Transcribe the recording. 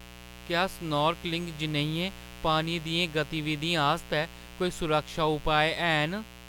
क्या स्नोर्कलिंग जनेहियें पानी दियें गतिविधियें आस्तै कोई सुरक्षा पुआऽ हैन?